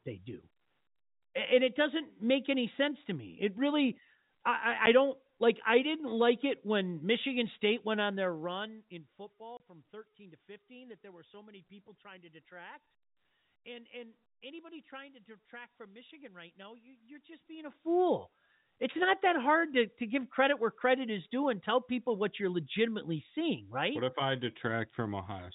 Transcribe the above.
they do, and it doesn't make any sense to me. It really, I, I don't like. I didn't like it when Michigan State went on their run in football from 13 to 15 that there were so many people trying to detract, and and anybody trying to detract from Michigan right now, you, you're just being a fool it's not that hard to, to give credit where credit is due and tell people what you're legitimately seeing, right? What if I detract from Ohio